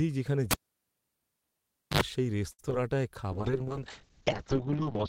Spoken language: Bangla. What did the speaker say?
যেখানে সেই রেস্তোরাঁটায় খাবারের মান এতগুলো